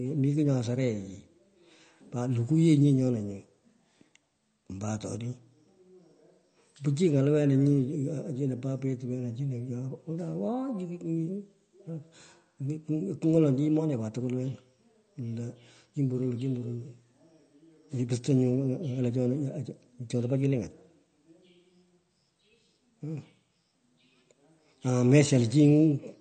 mi kigh nyo kusorea yai. Pet lukwo yee nyi nyona nyuu ombo atoni. Pichiy ngala wena nyi chino pe aperitwena chino ghyena leptan ooi kik kingolonchini menekwe tukuwelwen lo kimberey io kimbery io puste nyu ngalechona ghacham chona pa kiligat atim amestial chi ngo